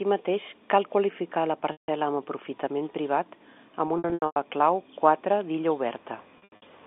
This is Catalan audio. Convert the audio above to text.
mateix cal qualificar la parcel·la amb aprofitament privat, amb una nova clau quatre d'Illa oberta.